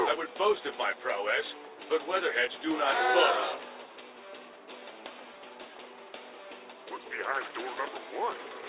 boast of my prowess, but weatherheads do not boast. What's behind door number one?